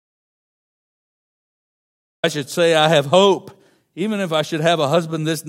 I should say I have hope, even if I should have a husband this